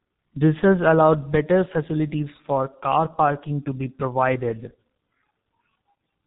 This has allowed better facilities for car parking to be provided.